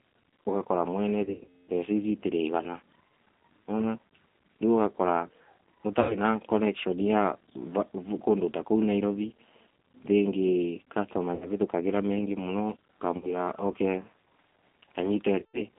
ugakura mwene ndari na mbesa cia kwigana niwona koguo utari connection kondu ta kuo nairovi ringi customer niuvitukagira maundu mengi na